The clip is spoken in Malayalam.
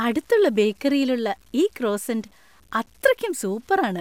അടുത്തുള്ള ബേക്കറിയിൽ ഉള്ള ഈ ക്രോസ്സൻ് അത്രക്കും സൂപ്പർ ആണ്